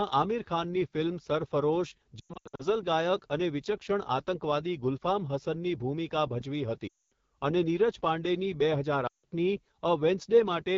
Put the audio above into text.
આમિર ખાનની ફિલ્મ સરફરોશ જેમાં ગઝલ ગાયક અને વિચક્ષણ આતંકવાદી ગુલફામ હસનની ભૂમિકા ભજવી હતી અને નીરજ પાંડેની બે હજાર આઠની અ વેન્સ્ડે માટે